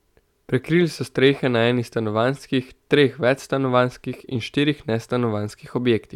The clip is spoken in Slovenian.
Prekrili so strehe na eni stanovanjski, treh večstanovanjskih in štirih nestanovanjskih objektih.